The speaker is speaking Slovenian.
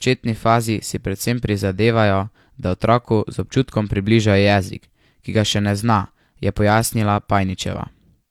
začetni fazi si predvsem prizadevajo, da otroku z občutkom približajo jezik, ki ga še ne zna, je pojasnila Pajničeva.